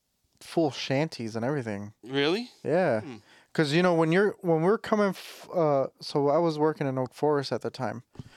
full shanties and everything. Really? Yeah. Hmm. Cause you know when you're when we're coming, f- uh, so I was working in Oak Forest at the time,